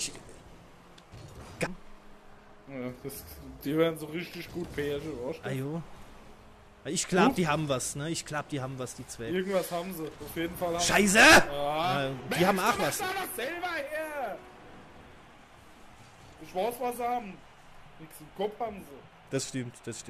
haben? Ja, das, die werden so richtig gut pärchen, weißt du? Ajo. Ah, ah, ich glaub, die haben was, ne? Ich glaub, die haben was, die zwei. Irgendwas haben sie, auf jeden Fall haben Scheiße! Ah. Ja, die Mensch, haben auch was. Das selber her! Ich weiß, was sie haben. Nichts im Kopf haben sie. Das stimmt, das